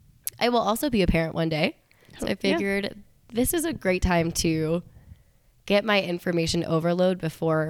I will also be a parent one day. So I figured yeah. this is a great time to get my information overload before